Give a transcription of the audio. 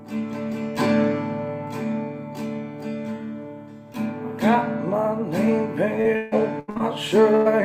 name painted on my shirt. I